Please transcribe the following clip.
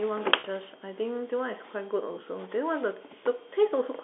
one dishes I think that one is quite good also that one the taste also